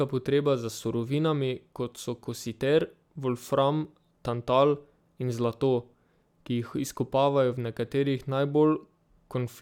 potreba za surovinami, kot so kositer, volfram, tantal in zlato, ki jih izkopavajo v nekaterih najbolj